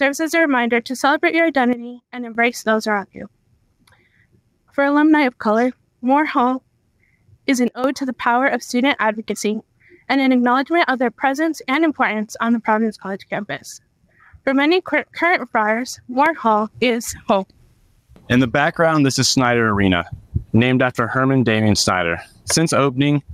serves as a reminder to celebrate your identity and embrace those around you. For alumni of color, Moore Hall is an ode to the power of student advocacy and an acknowledgement of their presence and importance on the Providence College campus. For many current friars, Moore Hall is home. In the background, this is Schneider Arena, named after Herman Damien Schneider. Since opening,